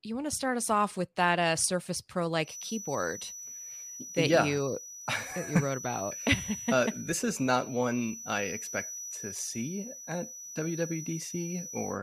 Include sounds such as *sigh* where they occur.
you want to start us off with that uh, Surface Pro like keyboard that yeah. you that you wrote about. uh, *laughs* this is not one I expect to see at WWDC or